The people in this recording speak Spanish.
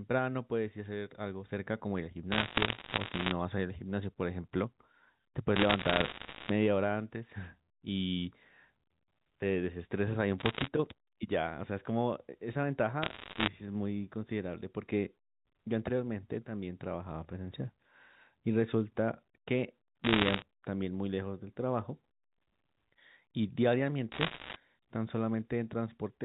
temprano, puedes ir a hacer algo cerca como ir al gimnasio o si no vas a ir al gimnasio, por ejemplo, te puedes levantar media hora antes y te desestresas ahí un poquito y ya, o sea, es como esa ventaja, uy, sí es muy considerable porque yo anteriormente también trabajaba presencial. Y resulta que vivía también muy lejos del trabajo y diariamente, tan solamente en transporte,